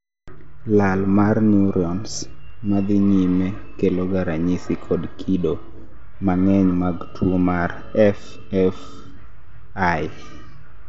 lal mar neurons madhii nyime keloga ranyisi kod kido mang'eny mag tuwo mar FFI